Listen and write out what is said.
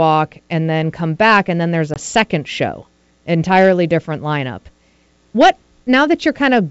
walk, and then come back. And then there's a second show, entirely different lineup. What now that you're kind of